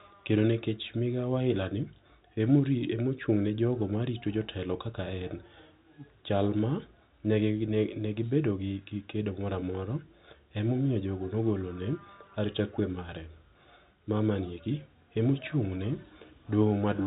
kendo nikech migao aila ni ema oori ema ochung ne jogo marito jotelo kaka en, chalma negi bedo gi gi kedo moro amora ema omiyo jogo ne ogolo ne arita kwee mare. Mama ni eki ema ochungne doho maduong